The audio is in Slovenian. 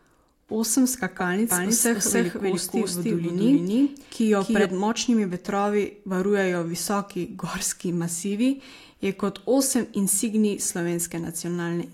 Osem skakalnic vseh velikosti v dolini, ki jo pred močnimi vetrovi varujejo visoki gorski masivi, je kot osem insignij slovenske nacionalne